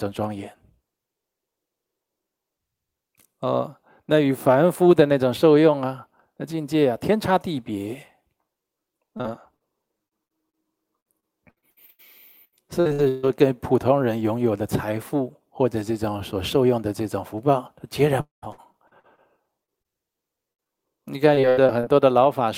种庄严，哦，那与凡夫的那种受用啊，那境界啊，天差地别。嗯，所以是说，跟普通人拥有的财富或者这种所受用的这种福报，截然同。你看，有的很多的老法